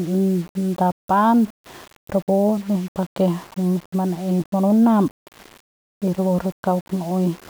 nda pan rapu nejeiñ pa ke manaei mununam y rapu re kauk nu'uei